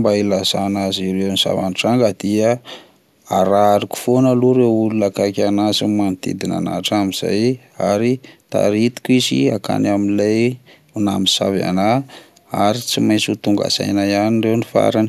mba ilazana azy ireo ny zava-nitranga dia arahako fona aloha ireo olona akaiky anahy sy manodidina anahy, hatramin'izay ary taritiko izy akany amin'ilay nanosavy anah, ary tsy maintsy ho tonga saina ihany ndreo ny farany.